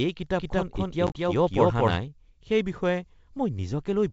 এই কিতাপখন এতিয়াও কিয় পঢ়া নাই সেই বিষয়ে মই নিজকে লৈ